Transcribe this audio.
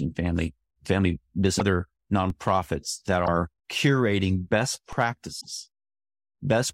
and Family, Family Business other nonprofits that are curating best practices best